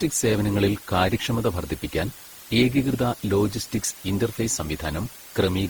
സേവനങ്ങളിൽ കാര്യക്ഷമത വർധിപ്പിക്കാൻ ഏകീകൃത ലോജിസ്റ്റിക്സ് ഇന്റര്ഫേസ് സംവിധാനം, ക്രമീകരണം,